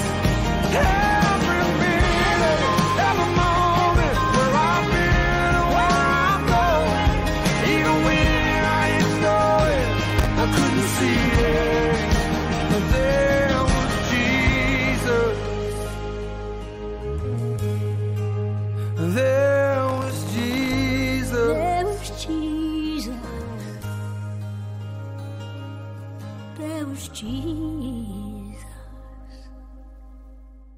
Jesus.